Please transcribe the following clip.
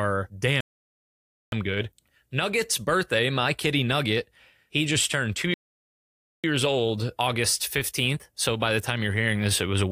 are damn good. Nugget's birthday, my kitty Nugget. He just turned two years old August 15th. So by the time you're hearing this, it was a